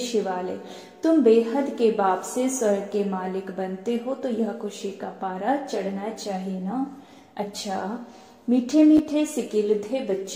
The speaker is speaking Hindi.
शिवालय तुम बेहद के बाप से स्वर्ग के मालिक बनते हो तो यह खुशी का पारा चढ़ना चाहिए ना अच्छा मीठे मीठे सिकिलधे बच्चों